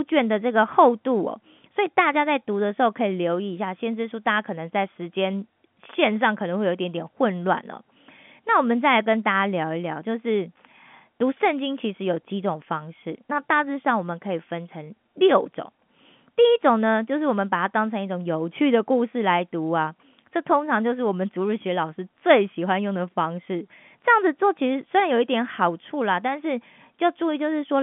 卷的这个厚度哦。所以大家在读的时候可以留意一下，先知书大家可能在时间线上可能会有一点点混乱哦。那我们再来跟大家聊一聊，就是读圣经其实有几种方式，那大致上我们可以分成六种。第一种呢，就是我们把它当成一种有趣的故事来读啊，这通常就是我们逐日学老师最喜欢用的方式。这样子做其实虽然有一点好处啦，但是要注意，就是说